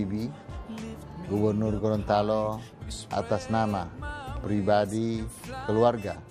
Habibi, Gubernur Gorontalo atas nama pribadi, keluarga,